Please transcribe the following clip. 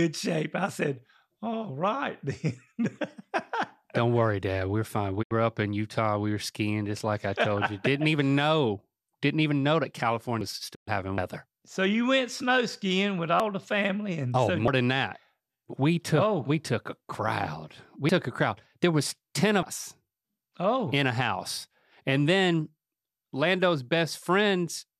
good shape." I said. All right. Don't worry, Dad. We're fine. We were up in Utah. We were skiing, just like I told you. Didn't even know. Didn't even know that California was still having weather. So you went snow skiing with all the family, and oh, so- more than that. We took oh. we took a crowd. We took a crowd. There was ten of us. Oh, in a house, and then Lando's best friends